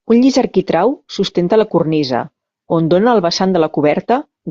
Un llis arquitrau sustenta la cornisa, on dóna el vessant de la coberta